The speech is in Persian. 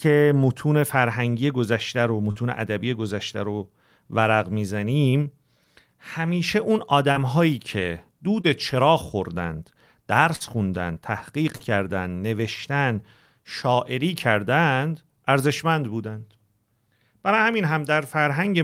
که متون فرهنگی گذشته رو متون ادبی گذشته رو ورق میزنیم همیشه اون آدم هایی که دود چرا خوردند درس خوندند تحقیق کردند نوشتن شاعری کردند ارزشمند بودند برای همین هم در فرهنگ